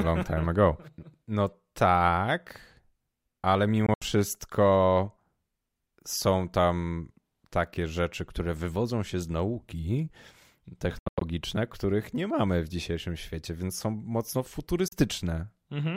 long time ago. No tak, ale mimo wszystko są tam takie rzeczy, które wywodzą się z nauki technologiczne, których nie mamy w dzisiejszym świecie, więc są mocno futurystyczne. Mhm,